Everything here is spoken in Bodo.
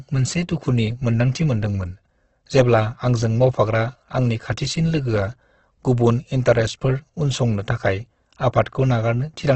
मोनसे दुखुनि मोनदांथि मोनदोंमोन, जेब्ला आंजों मावफाग्रा आंनि खाथिसिन लोगोआ गुबुन इन्टारेस्टफोर उनसंनो थाखाय आफादखौ नागारनो थिरांथा